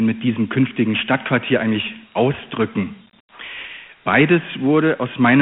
mit diesem künftigen Stadtquartier eigentlich ausdrücken? Beides wurde aus meiner